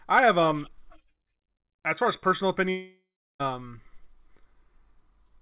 I have um as far as personal opinion, um